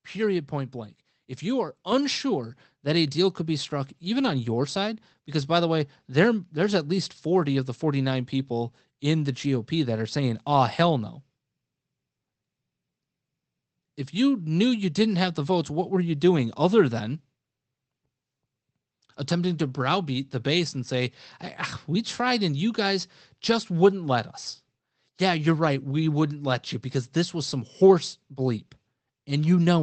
Period, point blank. If you are unsure that a deal could be struck even on your side because by the way there there's at least 40 of the 49 people in the GOP that are saying ah oh, hell no if you knew you didn't have the votes what were you doing other than attempting to browbeat the base and say ah, we tried and you guys just wouldn't let us yeah you're right we wouldn't let you because this was some horse bleep and you know